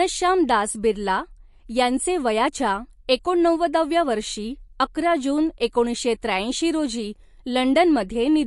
घनश्यामदास बिर्ला यांचे वयाच्या एकोणनव्वदाव्या वर्षी अकरा जून एकोणीसशे त्र्याऐंशी रोजी लंडनमध्ये